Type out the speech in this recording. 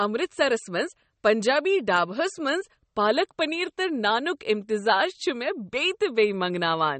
امرتسرس منٛز پنجابی ڈھاباہس منٛز پالک پنیر تہٕ نانک امتزاج چھُ مےٚ بییہِ تہ بییہِ منٛگناوان۔